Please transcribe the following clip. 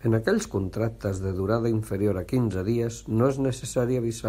En aquells contractes de durada inferior a quinze dies no és necessari avisar